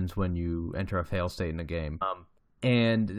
when you enter a fail state in a game. Um, and